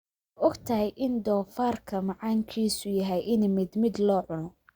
Ma ogtahay in doofaarka macaankiisu yahay in mid mid loo cuno